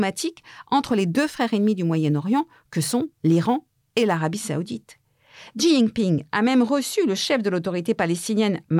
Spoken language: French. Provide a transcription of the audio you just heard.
diplomatique entre les deux frères ennemis du Moyen-Orient, que sont l'Iran et l'Arabie saoudite. Xi Jinping a même reçu le chef de l'autorité palestinienne